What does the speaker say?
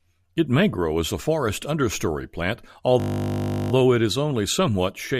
It may grow as a forest understory plant, although it is only somewhat